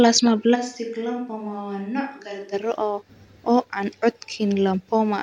Plasmablastic lymphoma waa nooc gardaro ah oo aan Hodgkin lymphoma